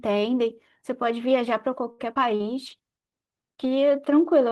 entendem. Você pode viajar para qualquer país, que tranquilo, eu